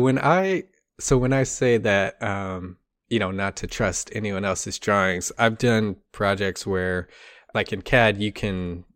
when I so when I say that, um, you know, not to trust anyone else's drawings, I've done projects where, like in CAD, you can